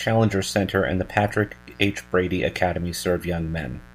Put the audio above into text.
Challenge Center and the Patrick H. Brady Academy serve young men.